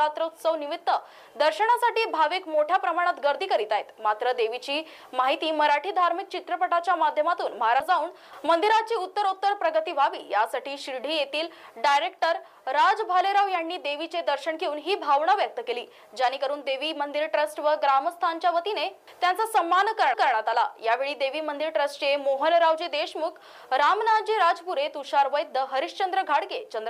नवरात्रोत्सव निमित्त दर्शनासाठी भाविक मोठ्या प्रमाणात गर्दी करीत आहेत मात्र देवीची माहिती मराठी धार्मिक चित्रपटाच्या माध्यमातून महाराष्ट्रभर जाऊन मंदिराची उत्तरोत्तर प्रगती व्हावी यासाठी शिर्डी येथील डायरेक्टर राज भालेराव यांनी देवीचे दर्शन घेऊन ही भावना व्यक्त केली जेणेकरून देवी मंदिर ट्रस्ट व ग्रामस्थांच्या वतीने त्यांचा सन्मान करण्यात आला यावेळी देवी मंदिर ट्रस्टचे मोहनरावजी देशमुख रामनाथजी राजपुरे तुषार वैद्य हरिश्चंद्र घाडगे